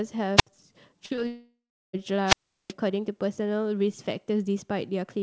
have truly individualised according to personal risk factors despite their